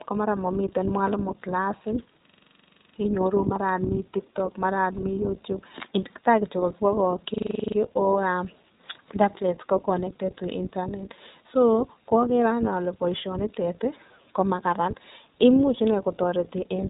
komara momiten mwalimu kilas inyoru maran komii tiktok maran mii oot taa kityok kokibokokyi ko tablet ko connected internet, so ko okere anee olee boishonitet komakaran, imuch inee kotoreti en